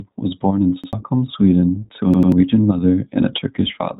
was born in Stockholm, Sweden, to a Norwegian mother and a Turkish father.